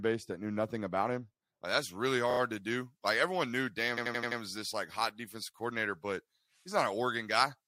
base that knew nothing about him. Like, that's really hard to do. Like everyone knew Dan was this like hot defensive coordinator, but he's not an Oregon guy.